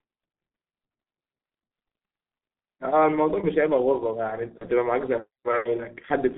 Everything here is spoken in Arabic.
اه الموضوع مش هيبقى غربة بقى يعني انت هتبقى معاك زمايلك حد